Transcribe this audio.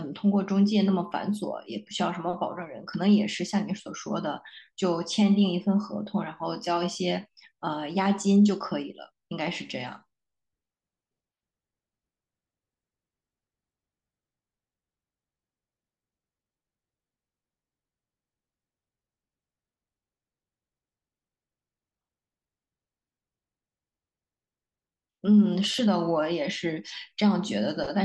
你通过中介那么繁琐，也不需要什么保证人，可能也是像你所说的，就签订一份合同，然后交一些呃押金就可以了，应该是这样。嗯，是的，我也是这样觉得的。但